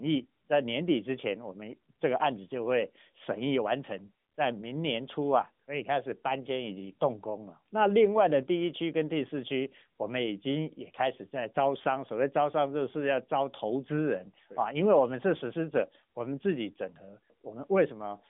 议，在年底之前，我们这个案子就会审议完成，在明年初啊可以开始搬迁以及动工了。那另外的第一区跟第四区，我们已经也开始在招商。所谓招商就是要招投资人啊，因为我们是实施者，我们自己整合。我们为什么